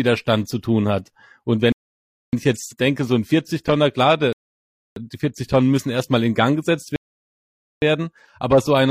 Windwiderstand zu tun hat. Und wenn ich jetzt denke, so ein 40-Tonner, klar, die 40 Tonnen müssen erstmal in Gang gesetzt werden, aber so